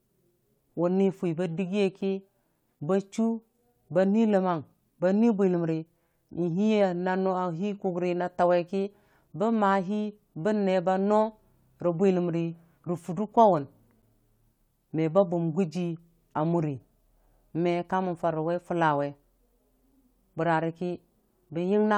wʊ ni fʊwi ba dəgiye ki ba chə, ba nui ləmmang ba nui bwilamri n'hina nʊ hii kʊkri na tʊwi ji bən maa hii bon ne ba ro bwiləmri rə furdo kwiwʊn meba bʊm gʊjii a muri, me ka mən fare waifullawe bərarəki bən yingnamən